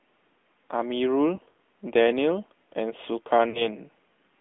Amirul Daniel and Zulkarnain